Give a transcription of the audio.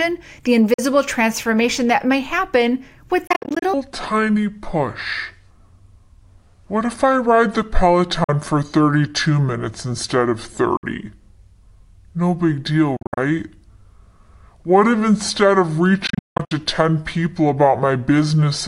the invisible transformation that may happen with that little tiny push. What if I ride the Peloton for 32 minutes instead of 30? No big deal, right? What if instead of reaching out to 10 people about my business